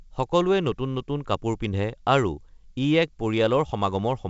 সকলোৱে নতুন নতুন কাপোৰ পিন্ধে আৰু ই এক পৰিয়ালৰ সমাগমৰ